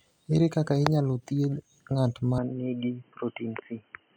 Ere kaka inyalo thieth ng’at ma nigi protin C?